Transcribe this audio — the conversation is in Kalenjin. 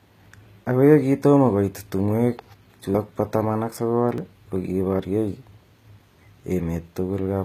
Ako yekitomo koit tungwek chutok ba taman ak sokol , ko kibaryeiemet tugul